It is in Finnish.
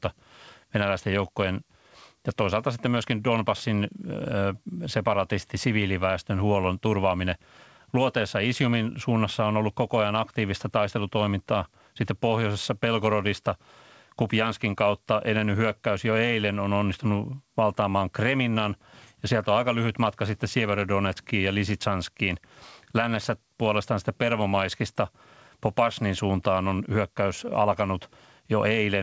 venäläisten joukkojen ja toisaalta sitten myöskin Donbassin separatisti siviiliväestön huollon turvaaminen – Luoteessa Isiumin suunnassa on ollut koko ajan aktiivista taistelutoimintaa. Sitten pohjoisessa Pelgorodista Kupjanskin kautta edennyt hyökkäys jo eilen on onnistunut valtaamaan Kreminnan. Ja sieltä on aika lyhyt matka sitten Sieverodonetskiin ja Lisitsanskiin. Lännessä puolestaan sitten Pervomaiskista Popasnin suuntaan on hyökkäys alkanut jo eilen